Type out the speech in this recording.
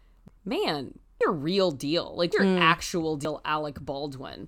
man your real deal? Like, your mm. actual deal, Alec Baldwin?